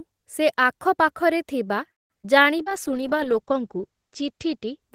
ସେ ଆଖପାଖରେ ଥିବା, ଜାଣିବା ଶୁଣିବା ଲୋକଙ୍କୁ ଚିଠିଟି